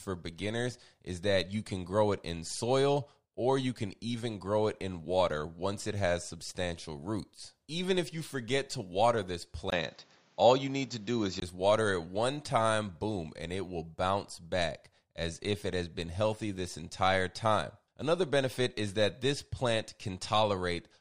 for beginners is that you can grow it in soil or you can even grow it in water once it has substantial roots. Even if you forget to water this plant, all you need to do is just water it one time, boom, and it will bounce back as if it has been healthy this entire time. Another benefit is that this plant can tolerate